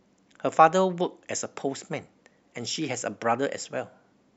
her father worked as a postman and she has a brother as well